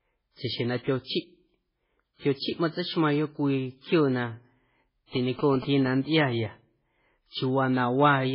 chaxjeⁿ na tyochiꞌ, tyochiꞌ matseixmaⁿyoꞌ cwii quiooꞌ na tiñecooꞌ ntyjii na nntꞌiaya chiuuwaa na waayoꞌ,